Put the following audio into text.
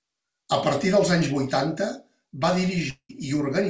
A partir dels anys vuitanta va dirigir i